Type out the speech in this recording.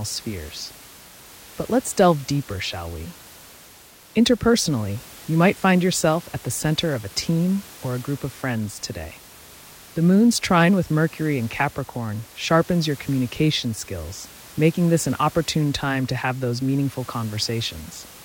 spheres. But let's delve deeper, shall we? Interpersonally, you might find yourself at the center of a team or a group of friends today. The moon's trine with Mercury in Capricorn sharpens your communication skills, making this an opportune time to have those meaningful conversations.